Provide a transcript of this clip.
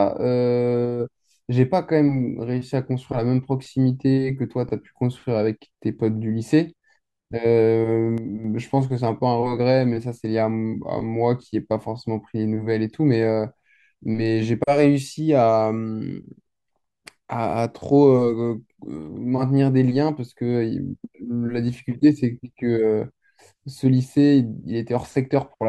Euh, j'ai pas quand même réussi à construire la même proximité que toi, tu as pu construire avec tes potes du lycée. Euh, je pense que c'est un peu un regret, mais ça, c'est lié à, m- à moi qui n'ai pas forcément pris les nouvelles et tout. Mais, euh, mais j'ai pas réussi à, hum, à, à trop euh, euh, maintenir des liens parce que euh, la difficulté, c'est que euh, ce lycée, il il était hors secteur pour la